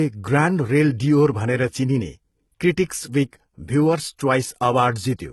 Grand Rail d'Or भनेर चिनिने critics week viewers choice award जित्यो।